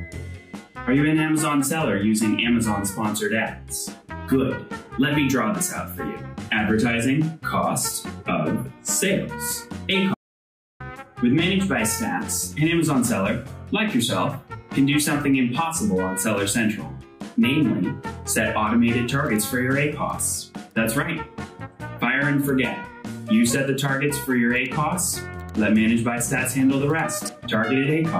Are you an Amazon seller using Amazon sponsored ads? Good. Let me draw this out for you. Advertising cost of sales, ACOS. With ManageByStats, an Amazon seller, like yourself, can do something impossible on Seller Central, namely, set automated targets for your ACOS. That's right. Fire and forget. You set the targets for your ACOS, let ManageByStats handle the rest. Targeted A